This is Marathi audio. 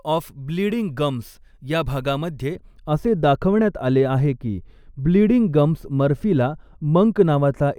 ऑफ ब्लीडिंग गम्स' या भागामध्ये असे दाखवण्यात आले आहे की 'ब्लीडिंग गम्ज मर्फी'ला 'मंक' नावाचा